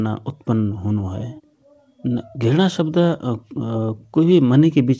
उत्पन्न होनो हए । घिर्णा शब्द कोइ भि मनै के